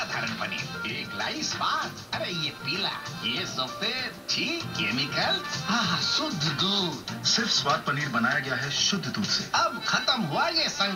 साधारण पनीर एक लाई स्वाद अरे ये पीला ये सफेद जी केमिकल हाँ, हाँ शुद्ध दूध सिर्फ स्वाद पनीर बनाया गया है शुद्ध दूध से अब खत्म हुआ ये